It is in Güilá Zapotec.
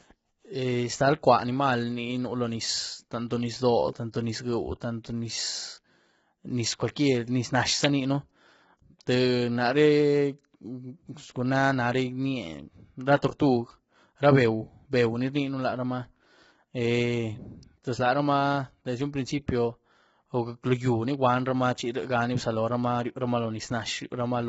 ztal cua anímalh ni nu lo nyiz, tanto nyiz dóoh, tanto nyiz gweu, tanto nyiz-nyiz cualquier, nyizh nazh za iniën, tíë naré guna naré inyié ra tortug, ra beuh, beuh ní rniën laramaa pues laramaa desd´ un principio lo gyiú ni wanyramaa chi rïeganí bzalorumaa rïerumaa lo nyiz nazh, rïoruma